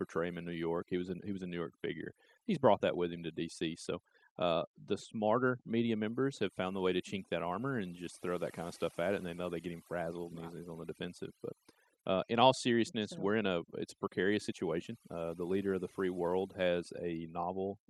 portray him in New York. He was he was a New York figure. He's brought that with him to D.C. So uh, the smarter media members have found the way to chink that armor and just throw that kind of stuff at it, and they know they get him frazzled and right. he's, he's on the defensive. But uh, in all seriousness, so. we're in a it's a precarious situation. Uh, the leader of the free world has a novel